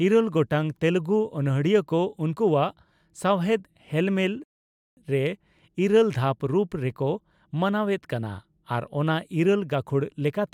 ᱤᱨᱟᱹᱞ ᱜᱚᱴᱟᱝ ᱛᱮᱞᱮᱜᱩ ᱚᱱᱚᱲᱦᱤᱭᱟᱹ ᱠᱚ ᱩᱱᱠᱩᱣᱟᱜ ᱥᱟᱣᱦᱮᱫ ᱦᱮᱞᱢᱮᱞ ᱨᱮ ᱤᱨᱟᱹᱞ ᱫᱷᱟᱯ ᱨᱩᱯ ᱨᱮ ᱠᱚ ᱢᱟᱱᱟᱣᱮᱫ ᱠᱟᱱᱟ ᱟᱨ ᱚᱱᱟ ᱤᱨᱟᱹᱞ ᱜᱟᱠᱷᱩᱲ ᱞᱮᱠᱟᱛᱮ